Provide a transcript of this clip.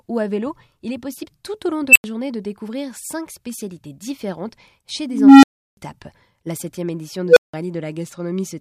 ou à vélo, il est possible tout au long de journée de découvrir cinq spécialités différentes chez étapes. La septième édition de rallye de la gastronomie se